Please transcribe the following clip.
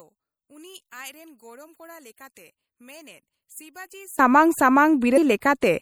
ᱫᱚ ᱩᱱᱤ ᱟᱪ ᱨᱮᱱ ᱜᱚᱲᱚᱢ ᱠᱚᱲᱟ ᱞᱮᱠᱟᱛᱮ, ᱢᱮᱱᱮᱫ, ᱥᱤᱵᱟᱡᱤ ᱥᱟᱢᱟᱝ ᱥᱟᱢᱟᱝ ᱵᱤᱨᱟᱹᱫᱟᱹᱞᱤ ᱞᱮᱠᱟᱛᱮ